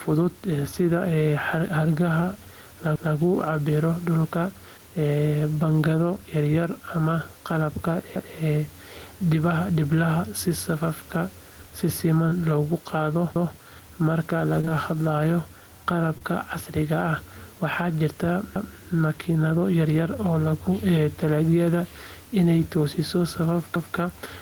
fudud sida xarigaha lagu cabbiro dhulka, pangado yaryar, ama qalabka dhiblaha si safafka si siman looga qaado. Marka laga hadlayo qalabka casriga ah, maxaa jira? Makiinado yaryar oo loo talagalay inay dalagyada toosiyaan safafka,